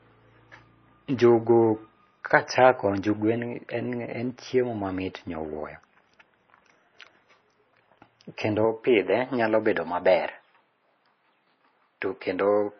njugu kachako, njugu en chiemo mamit nyowuoyo, kendo pidhe nyalo bedo maber, to kendo